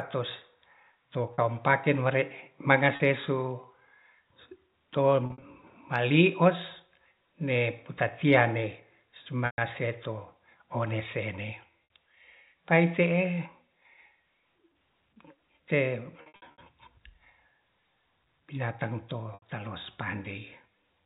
kampaken worw nmangase su to malios de putartian ne sumanase to one se ne pai te'e binatang talos pandei